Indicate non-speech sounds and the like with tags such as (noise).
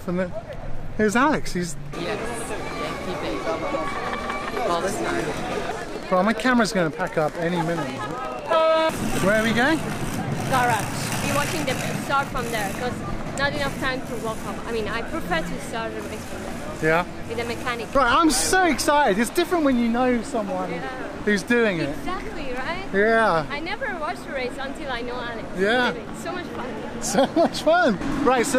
and then here's Alex, he's... Yes, Well, my camera's gonna pack up any minute. Where are we going? Garage. We're watching the start from there because not enough time to walk up. I mean, I prefer to start the race from there. Yeah? With a mechanic. Right, I'm so excited. It's different when you know someone yeah. who's doing it. Exactly. Yeah. I never watched a race until I know Alex. Yeah. so much fun. (laughs) So much fun. Right, so